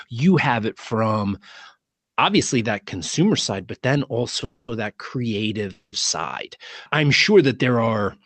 you have it from obviously that consumer side but then also that creative side i'm sure that there are